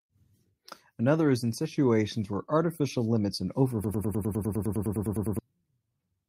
Another is in situations where artificial limits and overflows